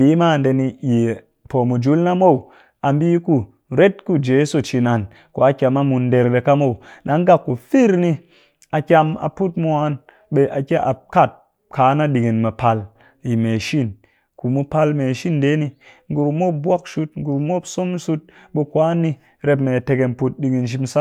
mbii ma ndee ni yi po mujul na muw, a mbii kuret ku jeso cin an ku a kyam a mun nder ɗi ka muw. Ɗang gak ku fir ni a kyam a put mwan ɓe a ki a kat ka na ɗigin mu pal yi mashin ku mu pal mashin ndee ni ngurum mop bwak shut, ngurum mop som shut e kwani rep me tikem put ɗigin shimsan